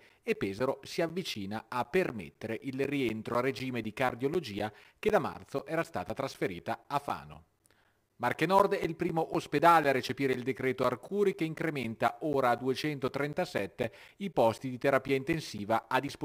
e Pesaro si avvicina a permettere il rientro a regime di cardiologia che da marzo era stata trasferita a Fano. Marche Nord è il primo ospedale a recepire il decreto Arcuri che incrementa ora a 237 i posti di terapia intensiva a